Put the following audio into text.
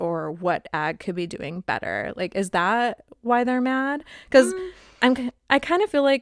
or what ag could be doing better like is that why they're mad because mm. i'm i kind of feel